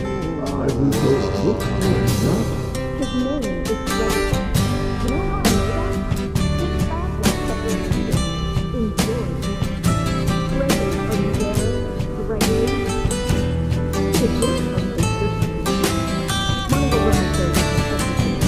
I will